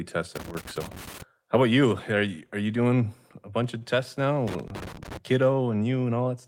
tests at work. So, how about you? Are you are you doing a bunch of tests now? The kiddo and you and all that